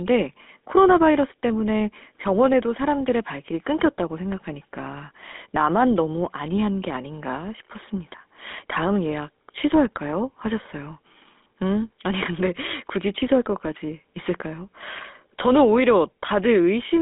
했는데 코로나 바이러스 때문에 병원에도 사람들의 발길이 끊겼다고 생각하니까 나만 너무 아니한 게 아닌가 싶었습니다. 다음 예약 취소할까요? 하셨어요. 음? 아니 근데 굳이 취소할 것까지 있을까요? 저는 오히려 다들 의심